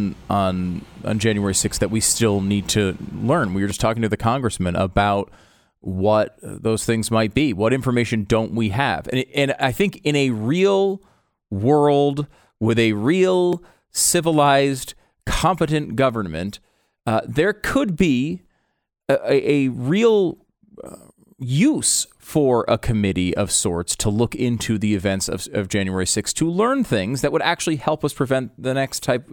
on on January 6th that we still need to learn. We were just talking to the congressman about what those things might be. What information don't we have? And and I think in a real world with a real civilized competent government, uh, there could be a, a real uh, use for a committee of sorts to look into the events of, of January 6th to learn things that would actually help us prevent the next type